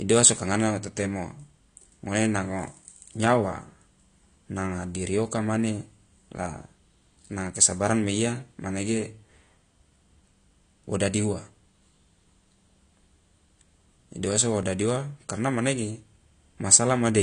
Idoa so ka ngano to temo ngone nango nyawa nanga diri oka mane la na kesabaran meiya manege wo dadi ua, doa so dadi ua? Karena manege ma salah madei